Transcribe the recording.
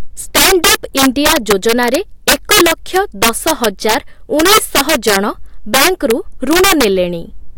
Standup India ଯୋଜନାରେ ଏକ ଲକ୍ଷ ଦଶ ହଜାର ଉଣେଇଶଶହ ଜଣ ବ୍ୟାଙ୍କରୁ ଋଣ ନେଲେଣି ।